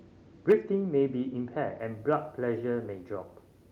breathing may be impaired and blood pressure may drop